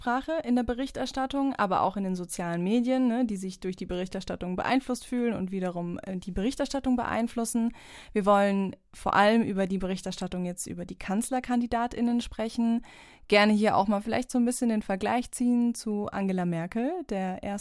in der Berichterstattung, aber auch in den sozialen Medien, ne, die sich durch die Berichterstattung beeinflusst fühlen und wiederum äh, die Berichterstattung beeinflussen? Wir wollen vor allem über die Berichterstattung jetzt über die Kanzlerkandidatinnen sprechen. Gerne hier auch mal vielleicht so ein bisschen den Vergleich ziehen zu Angela Merkel, der